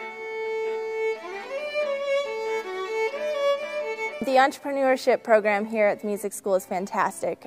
The entrepreneurship program here at the music school is fantastic.